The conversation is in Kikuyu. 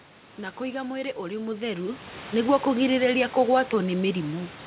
na kũiga mwĩrĩ ũrĩ mũtheru nĩguo kũgirĩrĩria kũgwatwo nĩ mĩrimũ.